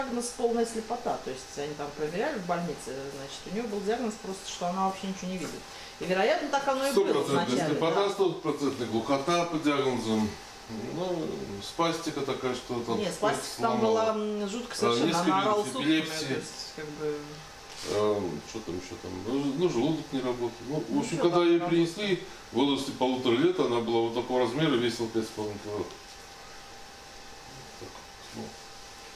диагноз полная слепота, то есть они там проверяли в больнице, значит, у нее был диагноз просто, что она вообще ничего не видит. И, вероятно, так оно и было вначале. слепота, стопроцентная да. глухота по диагнозам. Ну, спастика такая, что там... Нет, спастика там была жутко а, совершенно, Несколько она орала сутками, то есть, как бы... Эм, что там еще там, ну, ну, желудок не работал. Ну, ну в ну, общем, когда ее принесли, в возрасте полутора лет, она была вот такого размера, весила 5,5 килограмм.